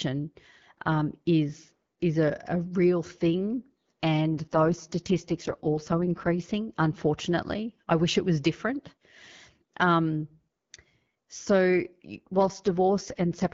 um, is, is a, a real thing. And those statistics are also increasing, unfortunately. I wish it was different. Um, so, whilst divorce and